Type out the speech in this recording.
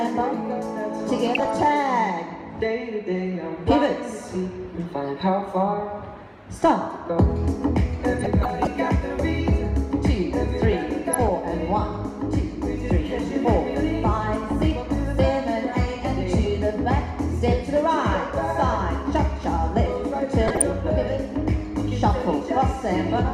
samba. Together, tag. Day to day, I'm Pivots. To find how far. Stop. Everybody got the reason. Two, three, four, and one, two, three, four. just samba.